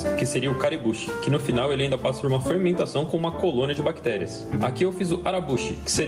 que seria o karibushi, que no final ele ainda passa por uma fermentação com uma colônia de bactérias. Aqui eu fiz o arabushi, que seria